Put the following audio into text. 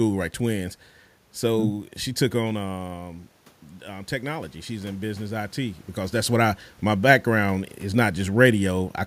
school, right? Twins. So mm-hmm. she took on um, um, technology. She's in business IT because that's what I my background is not just radio. I